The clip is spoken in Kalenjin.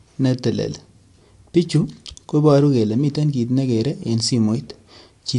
netelelii. Pichu koboruu kelee miten kit negere en simoit, chito